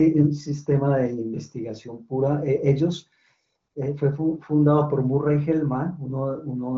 eh, un sistema de investigación pura. Eh, ellos eh, fue fu fundado por Murray Hellman, uno, uno